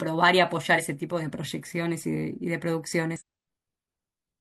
aprobar y apoyar ese tipo de proyecciones y de, y de producciones.